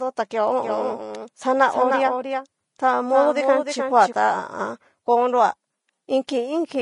ta keo ho o on. zanahoria ta modo dikuan chikoa ta ha a an. konroa iin ki iin ki